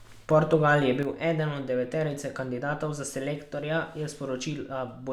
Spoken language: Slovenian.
Portugal je bil eden od deveterice kandidatov za selektorja, je sporočila